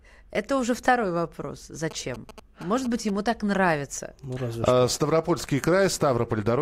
это уже второй вопрос. Зачем? Может быть, ему так нравится. Ну, разве а, что. Ставропольский край, Ставрополь, дороги